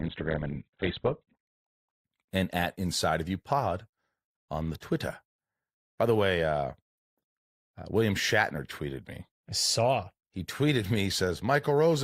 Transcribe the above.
Instagram and Facebook, and at Inside of You Pod on the Twitter. By the way, uh, uh, William Shatner tweeted me. I saw. He tweeted me. He says Michael